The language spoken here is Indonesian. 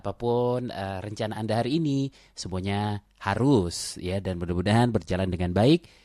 Apapun uh, rencana Anda hari ini, semuanya harus ya dan mudah-mudahan berjalan dengan baik.